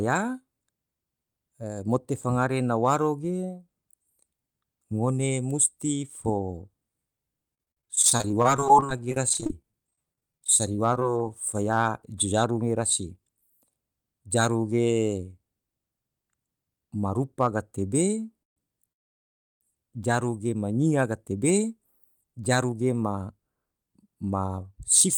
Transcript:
faya, e mote fangare na waro ge ngone musti fo sari waro ona ge rasi, sari waro faya jojaru ge rasi, jaru ge marupa gatebe, jaru ge ma nyinga gatebe, jaru ge ma sifat